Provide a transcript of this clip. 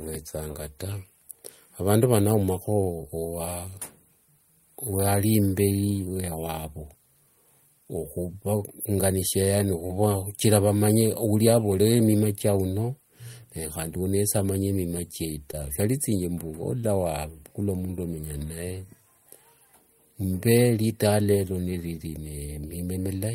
siliwethanga taa. Avandu vano aumakhowo waliimberi wavu, okhunganishia khuchira vamanye ulia avole mima chia uno, nekhandi uno yesi amanye mima chiaye tawe. Phalithingi uolola wavukhula mundu wamenya inaye mbe litala elio nilili nende mima milai